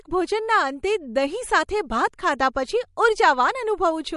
ભોજનના અંતે દહીં સાથે ભાત ખાધા પછી ઉર્જાવાન અનુભવું